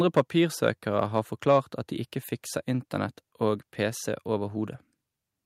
Andre papirsøkere har forklart at de ikke fikser internett og pc overhodet.